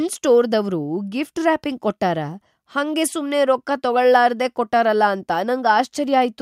ಸ್ಟೋರ್‌ದವ್ರು gift wrapping ಕೊಟ್ಟಾರ, ಹಂಗೇ ಸುಮ್ನೆ ರೊಕ್ಕ ತೊಗೋಳಾರ್ದೆ ಕೊಟ್ಟಾರಲಾ ಅಂತ ನಂಗ್‌ ಆಶ್ಚರ್ಯಾತು.